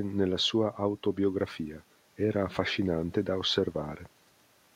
nella sua autobiografia:"Era affascinante da osservare.